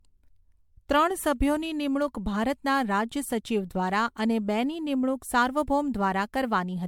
ત્રણ સભ્યોની નિમણૂક ભારતના રાજ્ય સચિવ દ્વારા અને બેની નિમણૂક સાર્વભૌમ દ્વારા કરવાની